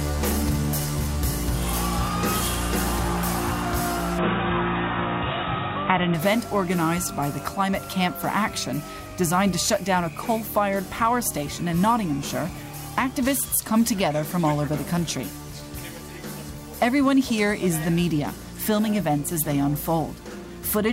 At an event organised by the Climate Camp for Action, designed to shut down a coal fired power station in Nottinghamshire, activists come together from all over the country. Everyone here is the media, filming events as they unfold. Footage